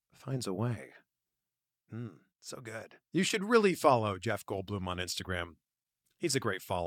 finds a way. Hmm, so good. You should really follow Jeff Goldblum on Instagram. He's a great follow.